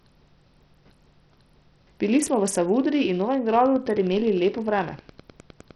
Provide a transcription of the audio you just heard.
Bili smo v Savudriji in Novigradu ter imeli lepo vreme.